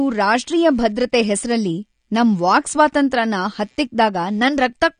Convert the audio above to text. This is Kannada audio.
ರಾಷ್ಟ್ರೀಯ ಭದ್ರತೆ ಹೆಸ್ರಲ್ಲಿ ನಮ್ ವಾಕ್ ಸ್ವಾತಂತ್ರ್ಯನ ಹತ್ತಿಕ್ಕ್‌ದಾಗ ನನ್ ರಕ್ತ